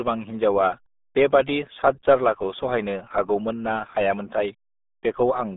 लोरबां हिन्जावआ बेबादि सादजार्लाखौ सहायनो हागौमोन ना हायामोथाय बेखौ आं